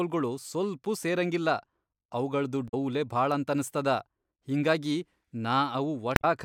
ಸೈಕಲ್ಗೊಳು ಸ್ವಲ್ಪೂ ಸೇರಂಗಿಲ್ಲಾ ಅವಗಳ್ದು ಡೌಲೇ ಭಾಳಂತನಸ್ತದ, ಹಿಂಗಾಗಿ ನಾ ಅವು ವಟ್ಟಾ